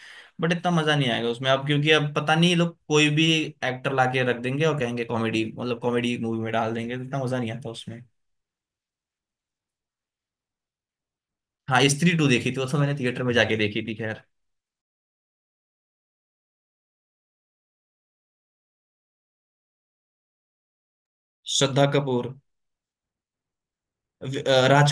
but इतना मजा नहीं आएगा उसमें अब क्योंकि अब पता नहीं ये लोग कोई भी एक्टर लाके रख देंगे और कहेंगे कॉमेडी मतलब कॉमेडी मूवी में डाल देंगे तो इतना मजा नहीं आता उसमें हाँ स्त्री टू देखी थी वो तो मैंने थिएटर में जाके देखी थी खैर श्रद्धा कपूर वि- अ,